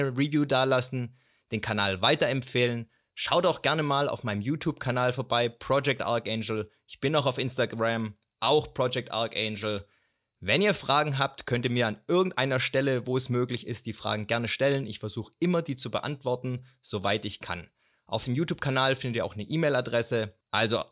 dalassen, den Kanal weiterempfehlen. Schaut auch gerne mal auf meinem YouTube-Kanal vorbei, Project Archangel. Ich bin auch auf Instagram, auch Project Archangel. Wenn ihr Fragen habt, könnt ihr mir an irgendeiner Stelle, wo es möglich ist, die Fragen gerne stellen. Ich versuche immer, die zu beantworten, soweit ich kann. Auf dem YouTube-Kanal findet ihr auch eine E-Mail-Adresse, also